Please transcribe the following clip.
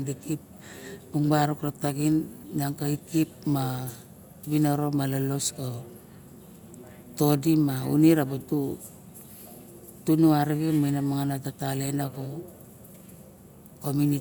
so ma todi une rabu tu tunu arixen ma mangana tatalien mo komunity